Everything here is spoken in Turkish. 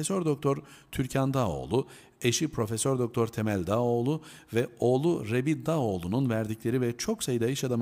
Doktor Türkan Dağoğlu, eşi Profesör Doktor Temel Dağoğlu ve oğlu Rebi Dağoğlu'nun verdikleri ve çok sayıda iş adamının